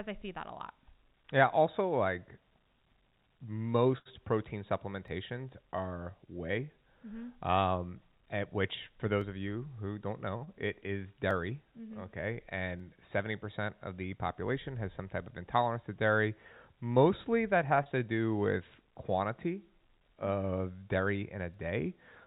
I see that a lot. Yeah. Also, like, most protein supplementations are whey, mm-hmm. um, at which, for those of you who don't know, it is dairy. Mm-hmm. Okay. And 70% of the population has some type of intolerance to dairy. Mostly that has to do with quantity of dairy in a day.